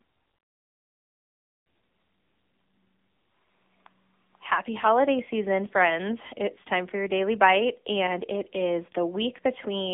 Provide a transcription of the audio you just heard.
Happy holiday season, friends. It's time for your daily bite, and it is the week between